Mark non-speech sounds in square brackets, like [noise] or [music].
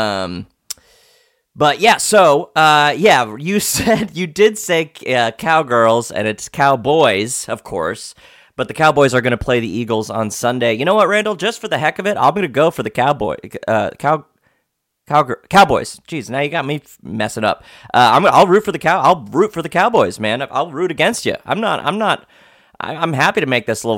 Um, but yeah, so uh, yeah, you [laughs] said you did say uh, cowgirls, and it's cowboys, of course. But the Cowboys are going to play the Eagles on Sunday. You know what, Randall? Just for the heck of it, I'm going to go for the Cowboy uh, cow Cowgirl, Cowboys. Jeez, now you got me messing up. Uh, I'm I'll root for the cow. I'll root for the Cowboys, man. I'll root against you. I'm not. I'm not. I, am happy to make this a little